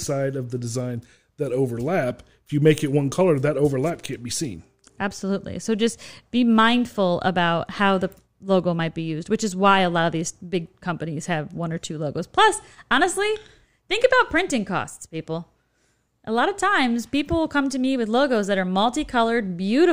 inside of the design that overlap, if you make it one color, that overlap can't be seen. Absolutely. So just be mindful about how the logo might be used, which is why a lot of these big companies have one or two logos. Plus, honestly, think about printing costs, people. A lot of times people come to me with logos that are multicolored, beautiful,